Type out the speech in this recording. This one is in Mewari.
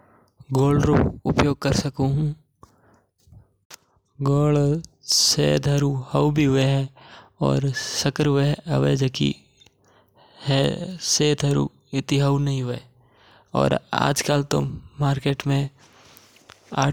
गूळ रो उपयोग करी सको वणे हू काई हवे की गूळ मणका रे शरीर हरु हौ हुए। और आजकल तो मार्केट में